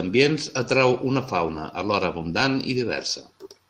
d'ambients atrau una fauna alhora abundant i diversa.